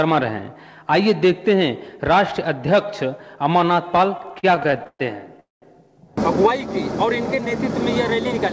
शर्मा रहे आइए देखते हैं राष्ट्र अध्यक्ष अमरनाथ पाल क्या कहते हैं अगुवाई की और इनके नेतृत्व में यह रैली निकाली